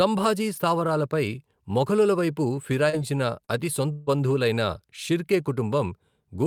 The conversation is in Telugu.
సంభాజీ స్థావరాలపై మొఘలుల వైపు ఫిరాయించిన అతి సొంత బంధువులైన షిర్కె కుంటుంబం